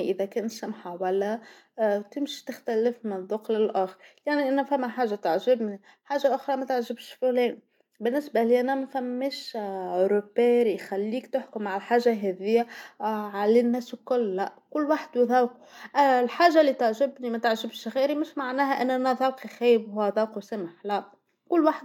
إذا كان سمحه ولا، تمشي تختلف من ذوق للآخر، يعني أنا ثما حاجه تعجبني، حاجه أخرى ماتعجبش، بالنسبه ليا أنا ما ثماش شيء يخليك تحكم على الحاجه هاذيا على الناس الكل، كل واحد وذوقو، الحاجه اللي تعجبني وماتعجبش غيري مش معناها أن ذوقي خايب وهو ذوقي سمح لاء، كل واحد